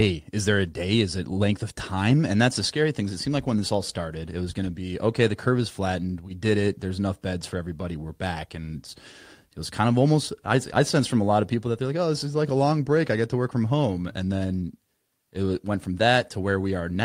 day? Is there a day? Is it length of time? And that's the scary thing. It seemed like when this all started, it was going to be okay. The curve is flattened. We did it. There's enough beds for everybody. We're back, and it was kind of almost I, I sense from a lot of people that they're like, oh, this is like a long break. I get to work from home, and then it went from that to where we are